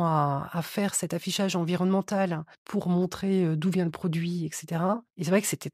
à, faire cet affichage environnemental pour montrer euh, d'où vient le produit, etc. Et c'est vrai que c'était